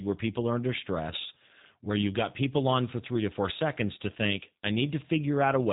where people are under stress where you've got people on for three to four seconds to think, I need to figure out a